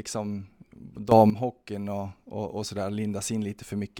liksom damhockeyn och, och, och sådär lindas in lite för mycket